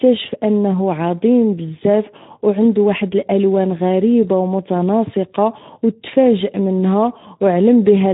واكتشف انه عضيم بزاف وعندو واحد الالوان غريبه ومتناسقه وتفاجا منها وعلم بها